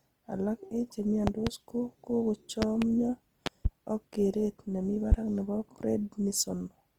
Alak en chemiondos ko kochomyo ok keret nemi barak nebo prednisone.